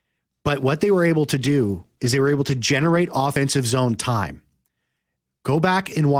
But what they were able to do is they were able to generate offensive zone time. Go back and